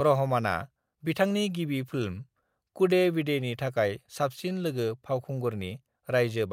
रहमाना बिथांनि गिबि फिल्म 'कूडेविडे' नि थाखाय साबसिन लोगो फावखुंगुरनि रायजो